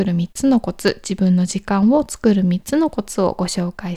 る3つのコツ自分の時間を作る3つのコツをご紹介